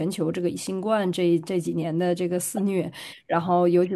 球这个新冠这这几年的这个肆虐，然后尤其